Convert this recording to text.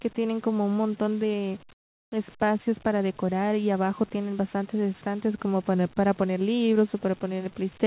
que tienen como un montón de espacios para decorar y abajo tienen bastantes estantes como para, para poner libros o para poner el PlayStation